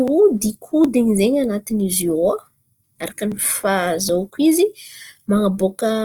miodinkodin̈y zen̈y an̈atin̈y izy io ao, araka ny fahazahoako izy. Man̈aboaka